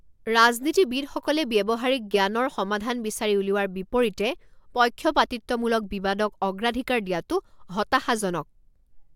ৰাজনীতিবিদসকলে ব্যৱহাৰিক জ্ঞানৰ সমাধান বিচাৰি উলিওৱাৰ বিপৰীতে পক্ষপাতিত্বমূলক বিবাদক অগ্ৰাধিকাৰ দিয়াটো হতাশাজনক।